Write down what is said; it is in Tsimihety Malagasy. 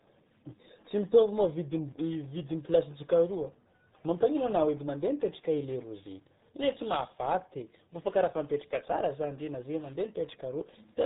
Tsy mitôvy moa vidin- i vidin'ny plasintsika roa, mampanino anao edy mandeha mipetraka hely aroy zay? Ne tsy mahafaty, mo fa karaha fa mipetraka tsara za ndehana zay mandeha mipetraka aroy